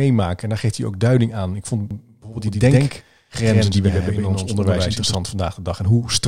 meemaken. En daar geeft hij ook duiding aan. Ik vond bijvoorbeeld die denkgrenzen die we hebben in ons onderwijs interessant vandaag de dag. En hoe